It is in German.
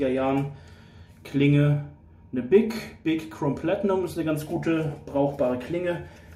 Jahren. Klinge, eine Big, Big Chrome Platinum ist eine ganz gute, brauchbare Klinge.